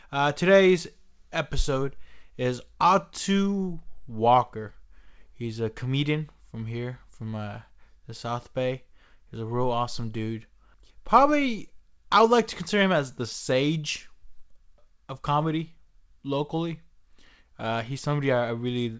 Uh, today's episode is Otto Walker. He's a comedian from here, from uh, the South Bay. He's a real awesome dude. Probably I would like to consider him as the sage of comedy locally. Uh, he's somebody I really,